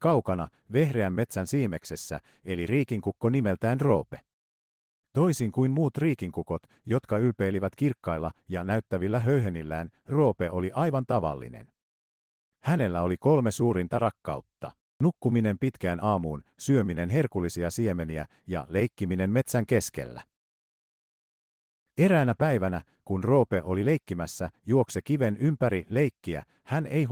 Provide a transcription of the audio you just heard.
kaukana, vehreän metsän siimeksessä, eli riikinkukko nimeltään Roope. Toisin kuin muut riikinkukot, jotka ylpeilivät kirkkailla ja näyttävillä höyhenillään, Roope oli aivan tavallinen. Hänellä oli kolme suurinta rakkautta. Nukkuminen pitkään aamuun, syöminen herkullisia siemeniä ja leikkiminen metsän keskellä. Eräänä päivänä, kun Roope oli leikkimässä juokse kiven ympäri leikkiä, hän ei